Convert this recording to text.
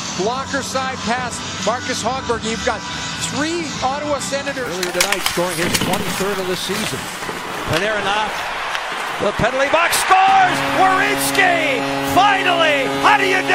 blocker side pass. Marcus Hogberg, you've got three Ottawa Senators. Earlier tonight, scoring his 23rd of the season. off the penalty box scores! Werenski, finally! How do you